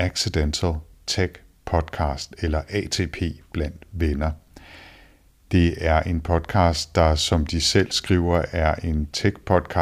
Accidental Tech Podcast, eller ATP blandt venner. Det er en podcast, der som de selv skriver, er en tech-podcast,